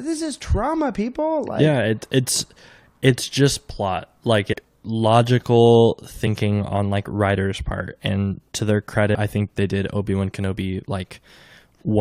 This is trauma, people. Like, yeah, it, it's it's just plot, like like logical thinking on like writer's part. And to their credit, I think they did Obi Wan Kenobi like